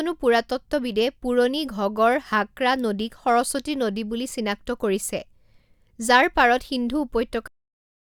পুৰাতত্ত্ববিদে পুৰণি ঘগড় হাকৰা নদীক সৰস্বতী নদী বুলি চিনাক্ত কৰিছে যাৰ পাৰত সিন্ধু উপত্যকা সভ্যতাৰ